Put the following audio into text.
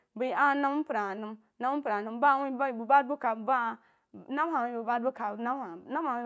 bəi a hah nama mpər hah nəm nama mpər bah hah wuh bəng bad bu kam ba hah nama hah wuh bəng